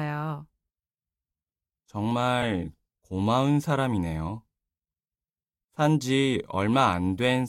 정말 고마운 사람이네요. 산 지 얼마 안 된